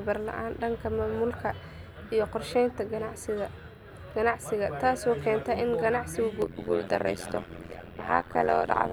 la’aan dhanka maamulka iyo qorsheynta ganacsiga taasoo keenta in ganacsigu guuldareysto. Waxaa kaloo dhacda